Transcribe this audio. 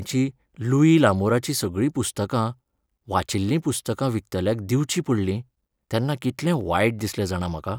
लुई लामोराचीं सगळीं पुस्तकां, वाचिल्लीं पुस्तकां विकतल्याक दिवचीं पडलीं तेन्ना कितलें वायट दिसलें जाणा म्हाका.